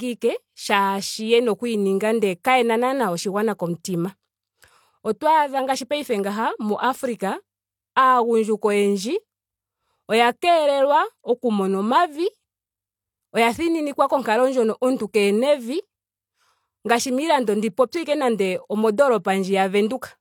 ashike shaashi yena okuyi ninga. ndele kayena naana oshigwana komutima. Otwaadha ngaashi paife ngeyi mu afrika. aagundjuka oyendji oya keelelwa oku mona omavi. oya thininikwa konkalo ndjono omuntu keena evi. ngaashi miilando ndi popye ashike omondoolopa ndji ya windhoek.